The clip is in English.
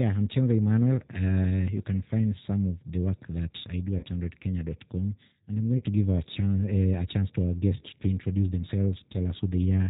yeah, I'm Chenza Emmanuel. Uh, you can find some of the work that I do at androidkenya.com. And I'm going to give a, chan- uh, a chance to our guests to introduce themselves, tell us who they are,